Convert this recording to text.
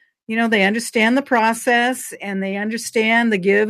you know they understand the process and they understand the give